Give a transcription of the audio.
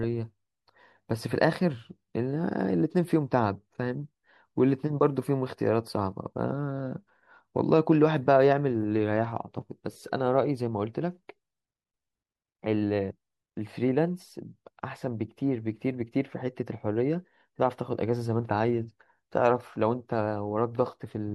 حرية بس في الاخر ال- الاتنين فيهم تعب فاهم والاتنين برضو فيهم اختيارات صعبة ف... والله كل واحد بقى يعمل اللي يريحه اعتقد بس انا رأيي زي ما قلت لك ال- الفريلانس احسن بكتير بكتير بكتير في حتة الحرية تعرف تاخد اجازة زي ما انت عايز تعرف لو انت وراك ضغط في